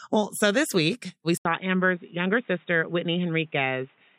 Well, so this week we saw Amber's younger sister, Whitney Henriquez,